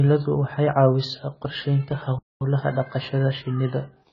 cimiladu waxa ay caawisaa qorshaynta hawlaha dhaqashada shinnida.